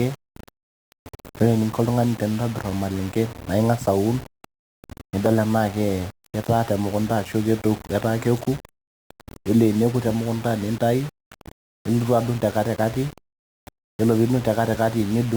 ore eninko oltung'ani tenintobirr ormalenge naa ing'as aun nidol enaa kee ketaa temukunta ashu ketaa keku yiolo eneku temukunta nintayu nilotu adung te katikati yiolo piidung te katikati